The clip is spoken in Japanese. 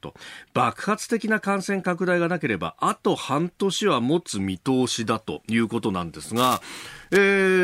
と。爆発的な感染拡大がなければ、あと半年は持つ見通しだということなんですが、え